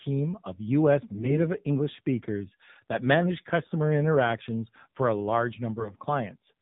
team of US native English speakers that manage customer interactions for a large number of clients.